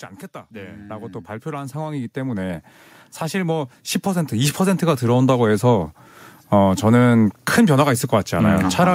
않겠다라고 네. 또 발표를 한 상황이기 때문에 사실 뭐 10% 20%가 들어온다고 해서 어, 저는 큰 변화가 있을 것 같지 않아요. 음. 차라리